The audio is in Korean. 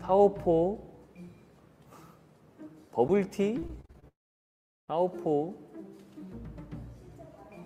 타오포 버블티 타오포